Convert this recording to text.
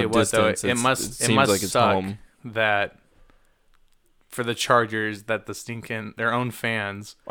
you what, distance, though, it must it, it must like suck that for the Chargers that the stinking their own fans.